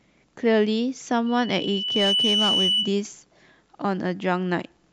clearly someone at Ikea came up with this on a drunk night